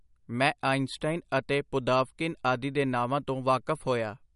ਮੈਂ ਆਈਜ਼ਨਸਟਾਈਨ ਅਤੇ ਪੁਦਾਵਕਿਨ ਆਦਿ ਦੇ ਨਾਵਾਂ ਤੋਂ ਵਾਕਫ ਹੋਇਆ.